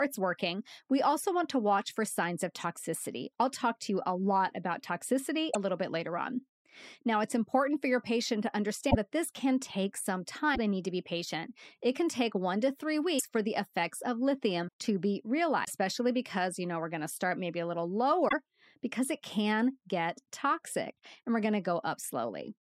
working. We also want to watch for signs of toxicity. I'll talk to you a lot about toxicity a little bit later on. Now, it's important for your patient to understand that this can take some time, they need to be patient. It can take one to three weeks for the effects of lithium to be realized, especially because, you know, we're going to start maybe a little lower because it can get toxic and we're going to go up slowly.